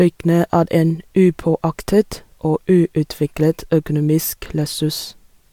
Bryggene er en upåaktet og uutviklet økonomisk ressurs.